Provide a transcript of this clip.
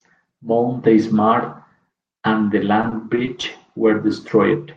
Mount Deismaar and the land bridge were destroyed.